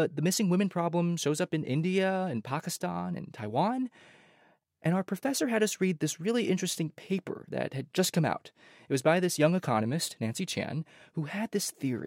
but the missing women problem shows up in India and Pakistan and Taiwan. And our professor had us read this really interesting paper that had just come out. It was by this young economist, Nancy Qian, who had this theory.